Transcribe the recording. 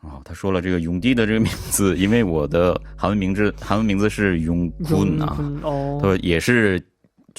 哦，他说了这个永帝的这个名字，因为我的韩文名字韩文名字是永坤啊，哦，他也是